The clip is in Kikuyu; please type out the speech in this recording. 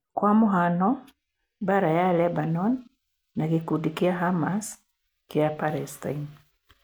Kwa mũhiano mbara wa Lebanoni na gĩkundi kĩa Hamas kia Palestine